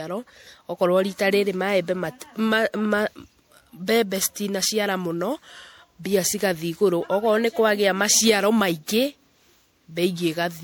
okorwo rita rĩrĩ maembe, mbembe citinaciara mũno mbia cigathiĩ igũrũ, okorwo nĩ kwagĩa maciaro maingĩ mbei ĩgathiĩ